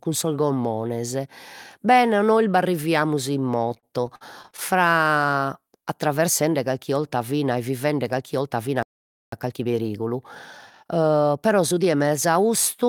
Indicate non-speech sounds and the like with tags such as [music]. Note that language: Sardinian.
cun sos gommones, bene nois b'arriviamus in moto fra attraversende calchi 'olta fina e vivende calchi 'olta fina calchi perigulu [hesitation] però su die 'e mesaustu